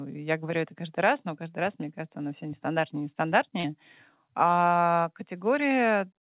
Я говорю это каждый раз, но каждый раз, мне кажется, она все нестандартнее и нестандартнее. А категория